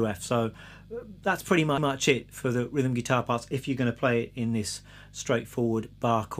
F. So uh, that's pretty much it for the rhythm guitar parts if you're going to play it in this straightforward bar